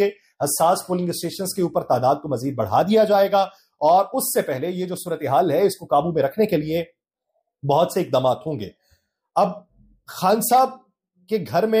हसास polling station के ऊपर तादाद को मजीद बढ़ा दिया जाएगा और उससे पहले ये जो सूरत हाल है इसको काबू में रखने के लिए बहुत से इकदाम होंगे अब खान साहब के घर